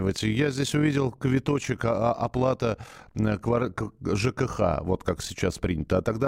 я здесь увидел квиточек а, а оплата э, ЖКХ, вот как сейчас принято, а тогда